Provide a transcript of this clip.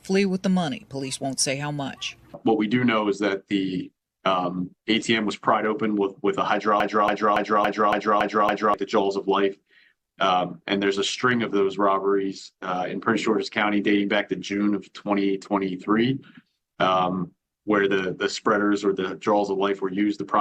flee with the money. Police won't say how much. What we do know is that the um, ATM was pried open with, with a hydraulic the jaws of life, um, and there's a string of those robberies uh, in Prince George's County dating back to June of 2023, um, where the the spreaders or the jaws of life were used to pry